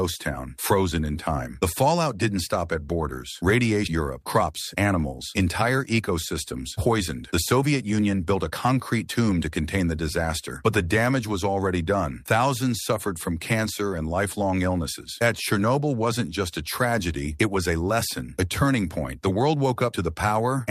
ghost town, frozen in time. The fallout didn't stop at borders. Radiation Europe. Crops, animals, entire ecosystems poisoned. The Soviet Union built a concrete tomb to contain the disaster. But the damage was already done. Thousands suffered from cancer and lifelong illnesses. At Chernobyl wasn't just a tragedy, it was a lesson, a turning point. The world woke up to the power